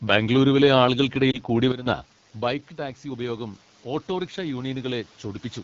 ബെംഗളൂരുവിലെ ആളുകൾക്കിടയിൽ കൂടി വരുന്ന ബൈക്ക് ടാക്സി ഉപയോഗം ഓട്ടോറിക്ഷാ യൂണിയനുകളെ ചൊടിപ്പിച്ചു.